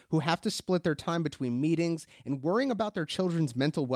who have to split their time between meetings and worrying about their children's mental well